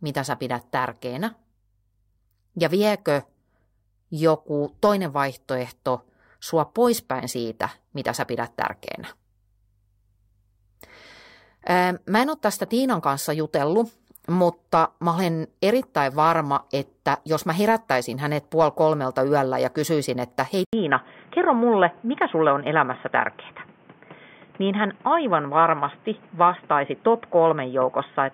mitä sä pidät tärkeänä? Ja viekö joku toinen vaihtoehto sua poispäin siitä, mitä sä pidät tärkeänä. Mä en ole tästä Tiinan kanssa jutellut, mutta mä olen erittäin varma, että jos mä herättäisin hänet puoli kolmelta yöllä ja kysyisin, että hei Tiina, kerro mulle, mikä sulle on elämässä tärkeää, niin hän aivan varmasti vastaisi top kolmen joukossa,